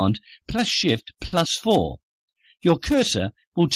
plus Shift plus 4. Your cursor will